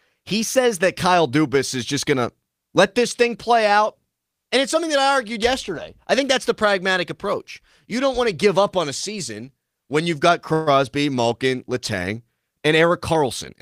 He says that Kyle Dubas is just going to let this thing play out. And it's something that I argued yesterday. I think that's the pragmatic approach. You don't want to give up on a season when you've got Crosby, Malkin, Letang, and Erik Karlsson.